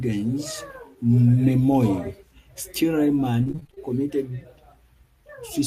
Pontryagin's memoir, Schnirelmann committed suicide